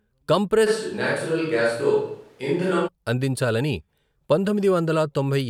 compressed natural గ్యాస్తో ఇంధనం అందించాలని పంతొమ్మిది వందల తొంభై